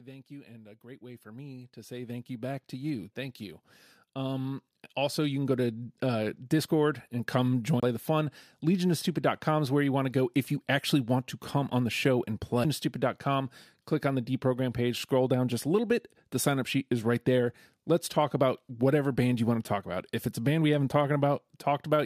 thank you and a great way for me to say thank you back to you thank you um also, you can go to uh, Discord and come join, play the fun. LegionofStupid.com is where you want to go if you actually want to come on the show and play. LegionofStupid.com, click on the deprogram page, scroll down just a little bit. The sign up sheet is right there. Let's talk about whatever band you want to talk about. If it's a band we haven't talking about talked about